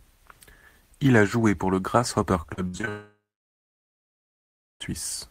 Il a joué pour le Grasshopper-Club Zurich suisse.